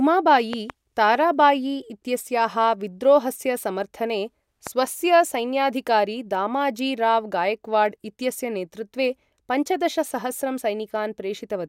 उमाबायी, ताराबायी इत्यस्याः विद्रोहस्य समर्थने, स्वस्य सैन्याधिकारी दामाजीराव् गायकवाड् इत्यस्य नेतृत्वे पञ्चदशसहस्रं सैनिकान् प्रेषितवती।